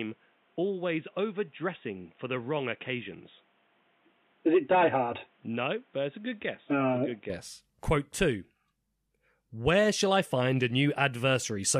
always overdressing for the wrong occasions. Is it Die Hard? No, but it's a good guess. Uh, a good guess. Quote two Where shall I find a new adversary so